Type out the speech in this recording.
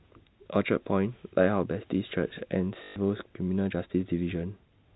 Orchard Point Lighthouse Baptist Church and Civil's Criminal Justice Division